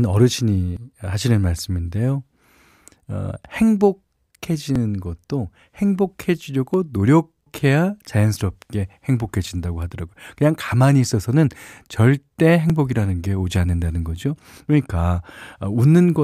어르신이 하시는 말씀인데요. 어, 행복해지는 것도 행복해지려고 노력해야 자연스럽게 행복해진다고 하더라고요. 그냥 가만히 있어서는 절대 행복이라는 게 오지 않는다는 거죠. 그러니까 어, 웃는